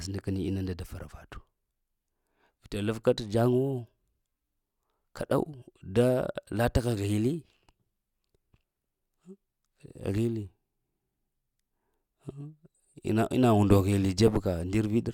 sasəna kəni inu nda da fara vatu, vita lfka t jaŋa wo kəɗəw da lafə k ghilli. Ghilli? "Ina" ina undu ghilli dzebka ndər viɗi